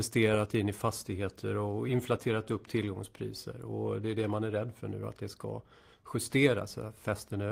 investerat in i fastigheter och inflaterat upp tillgångspriser. Och det är det man är rädd för nu, att det ska justeras, festen är